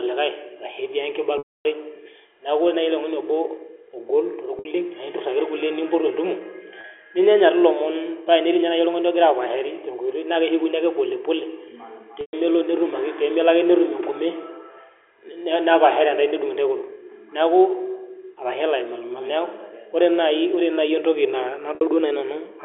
olikaii, arashu etii nkiba atua irmarei, naaku naa ltungani obo ogol to lkuliek naa impot ake lkuliek nimpotu entumo, ninyanya ake lomon paa tenaa ketii kenyaake ltungani logira apaashari naa keshukuni ake polepole paa tenelo ake netum ake nepaashare intae nedung' intae nkoriong'i, naaku arashu elo aimalmalaa, naaku ore naii entoki nadol duo nanu